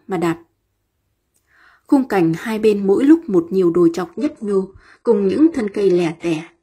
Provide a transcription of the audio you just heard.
mà đạp. Khung cảnh hai bên mỗi lúc một nhiều đồi chọc nhấp nhô cùng những thân cây lẻ tẻ.